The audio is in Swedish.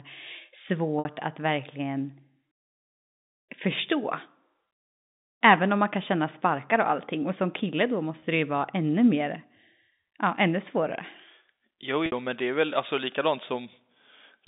svårt att verkligen förstå. Även om man kan känna sparkar och allting. Och som kille då måste det ju vara ännu mer, ja, ännu svårare. Jo, jo, men det är väl alltså likadant som